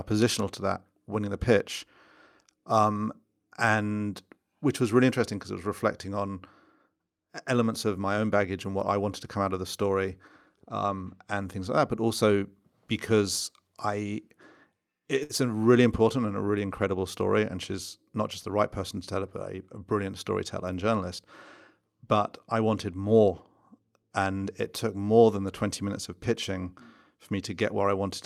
oppositional to that, winning the pitch, um, and which was really interesting because it was reflecting on elements of my own baggage and what I wanted to come out of the story um, and things like that, but also because I it's a really important and a really incredible story, and she's not just the right person to tell it, but a, a brilliant storyteller and journalist. But I wanted more, and it took more than the 20 minutes of pitching for me to get where I wanted